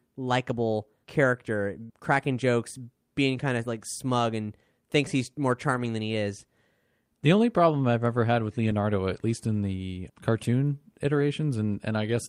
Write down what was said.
likable character, cracking jokes, being kind of like smug and thinks he's more charming than he is. The only problem I've ever had with Leonardo, at least in the cartoon iterations and, and I guess